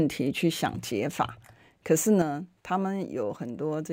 题去想解法，可是呢，他们有很多这